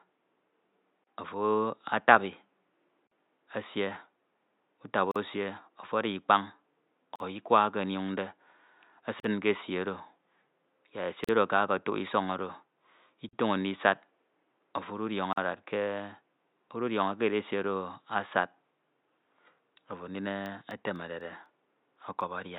afo atabi esie utabi usie afo ada ikpañ ọ ikwan eke onioñde esin ke esi oro yak esi oro aka ọkọtuk isọñ oro itoño ndisad afo ududiọñọ datke ududiọñọ ke edesi oro asad ofo ndin etemerede ọkup adia.